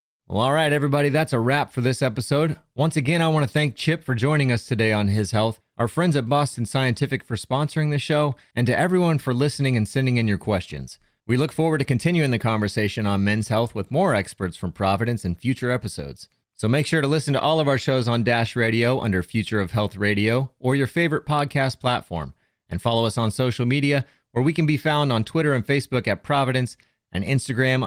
Well, all right, everybody, that's a wrap for this episode. Once again, I want to thank Chip for joining us today on His Health, our friends at Boston Scientific for sponsoring the show, and to everyone for listening and sending in your questions. We look forward to continuing the conversation on men's health with more experts from Providence in future episodes. So make sure to listen to all of our shows on Dash Radio under Future of Health Radio or your favorite podcast platform, and follow us on social media where we can be found on Twitter and Facebook at Providence and Instagram